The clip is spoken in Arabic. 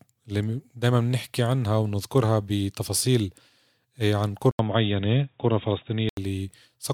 دائما بنحكي عنها ونذكرها بتفاصيل إيه، عن قرى معينه قرى فلسطينيه اللي